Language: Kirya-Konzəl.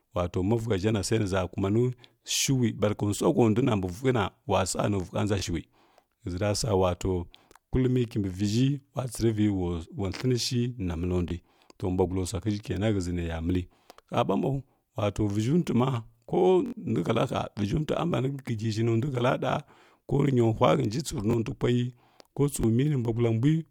wato ma vughə ʒhana sai niʒa kumani shuwi barka sahəundui nabəv vushəna wu sa nə vushə nza shuwi shəʒə rasa wato kullimi kibə viʒhə ula tsrivə ula thənishi na milandui ta buasula swahiʒə kenan həzənasa mələ ha ɓa bwi wato vəʒheuntui ma ko duhəlaha viʒhətuntui a mbani sisishə nə duhala ɗa ko niya hulaghənji tsurənohtupalai ko tsu minə bulagula mbui.